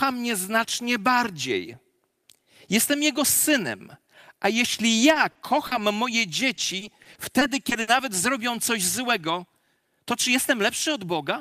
mnie znacznie bardziej. Jestem jego synem. A jeśli ja kocham moje dzieci wtedy, kiedy nawet zrobią coś złego, to czy jestem lepszy od Boga?